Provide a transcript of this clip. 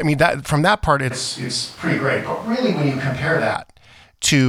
mean that from that part it's it's pretty great. But really when you compare that to